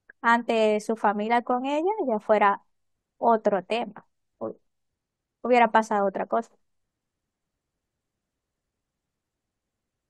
ante su familia con ella, ya fuera otro tema, hu- hubiera pasado otra cosa.